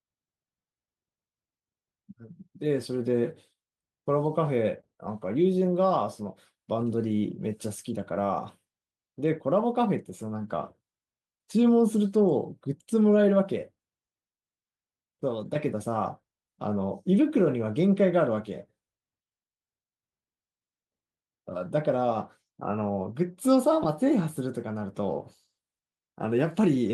で、それで、コラボカフェ、なんか友人が、その、バンドリめっちゃ好きだから、で、コラボカフェってさ、なんか、注文するとグッズもらえるわけ。そう、だけどさ、あの、胃袋には限界があるわけ。あだから、あの、グッズをさ、まあ、制覇するとかなると、あの、やっぱり、え